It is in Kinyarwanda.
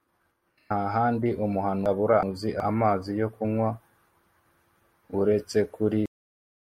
nta handi umuhanuzi abura amazi yo kunywa uretse kuri